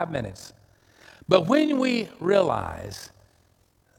minutes. But when we realize,